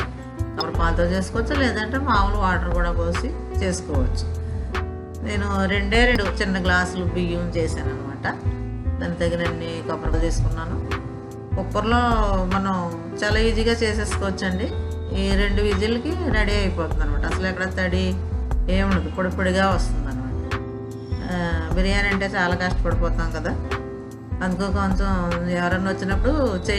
cover పాలతో చేసుకోవచ్చు లేదంటే మామూలు వాటర్ కూడా పోసి చేసుకోవచ్చు నేను రెండే రెండు చిన్న గ్లాసులు బియ్యం చేశాను అనమాట దాని తగినన్ని కొబ్బరి పాలు తీసుకున్నాను కుక్కర్లో మనం చాలా ఈజీగా చేసేసుకోవచ్చండి ఈ రెండు విజిల్కి రెడీ అయిపోతుంది అనమాట అసలు ఎక్కడ తడి ఏముండదు పొడి పొడిగా వస్తుంది అనమాట బిర్యానీ అంటే చాలా కష్టపడిపోతాం కదా అందుకో కొంచెం ఎవరన్నా వచ్చినప్పుడు